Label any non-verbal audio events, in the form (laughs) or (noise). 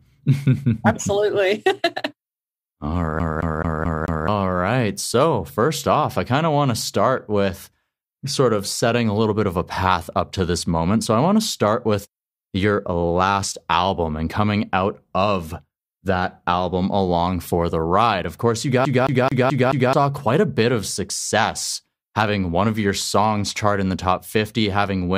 (laughs) Absolutely. (laughs) all right, all right. So, first off, I kind of want to start with sort of setting a little bit of a path up to this moment. So, I want to start with your last album and coming out of that album along for the ride. Of course, you guys saw quite a bit of success having one of your songs chart in the top 50, having